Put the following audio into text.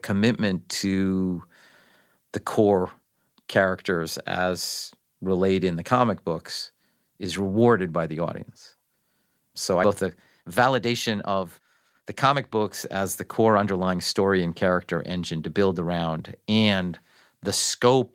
commitment to the core characters as relayed in the comic books is rewarded by the audience. So I both a validation of the comic books as the core underlying story and character engine to build around and the scope